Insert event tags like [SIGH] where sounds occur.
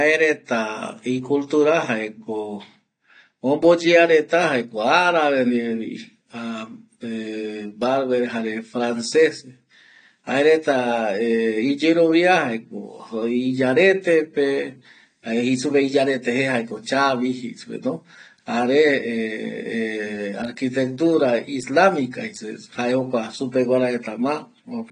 jae reta i cultura jae ko omboyea reta jae ko arabe ndie [HESITATION] barbe jare franceces jae reta [HESITATION] iyerovia jaeko ojo iyarete pe jae jei supe iyarete jae chavi jei supe no jare [HESITATION] arquitectura islamica jei supe jae jokua supe retaguara reta ma apo